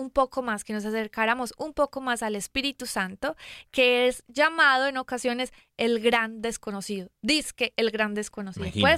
un poco más, que nos acercáramos un poco más al Espíritu Santo, que es llamado en ocasiones el gran desconocido. Dice el gran desconocido. ¿Puedes